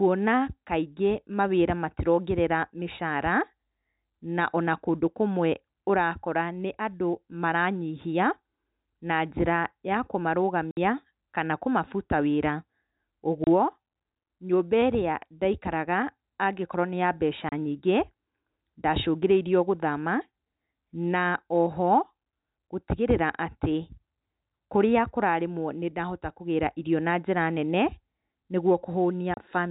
kuona kaingĩ mawĩra matirongerera mĩcara na ona kũndũ kumwe ũrakora nĩ andũ maranyihia na njĩra ya kũmarũgamia kana kũmabuta wĩra. Ũguo, nyũmba ĩrĩa ndaikaraga angĩkorwo nĩ ya mbeca nyingĩ, ndacũngĩrĩirio gũthama na o ho, gũtigĩrĩra atĩ kũrĩa kũrarĩmwo nĩ ndahota kũgĩra irio na njĩra nene nĩguo kũhũnia bamĩrĩ.